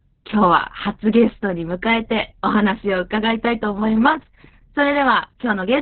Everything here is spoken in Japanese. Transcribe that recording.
今日は初ゲストに迎えてお話を伺いたいと思います。それでは今日のゲ